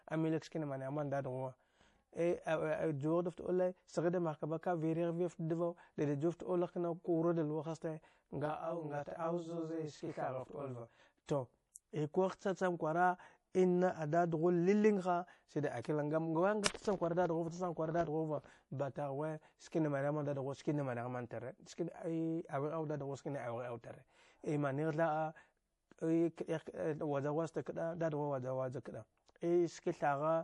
A milik skina managhi man dad ghuwa juwaghi dafta oule sghida magh kaba ka’a virigh viga fta dvau dida ju fta oulagh knau ku wura da luwa hoste nga au ngata au zazi ski thagha fta oulva tu ikwagh cha cham in a a dad ghu lilangh sida akilagh cha cham kwara dad ghu hava batagh we skina managhi man dad ghu skina managhi man tare awighi au dada ghwa skina awaghi au tare a manigh tha’a wajaghu waj ta kɗa dadghu waja ghu waj kɗa ei ski thagha